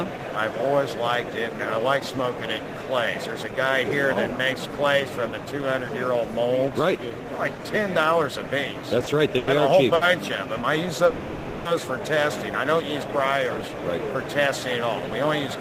I've always liked it, and I like smoking it in clays. There's a guy here that oh. makes clays from the 200-year-old molds. Right. They're like $10 a piece. That's right. They and are cheap. a whole cheap. bunch of them. I use those for testing. I don't use briars right. for testing at all. We only use